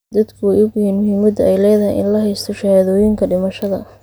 Dadku way ogyihiin muhiimadda ay leedahay in la haysto shahaadooyinka dhimashada.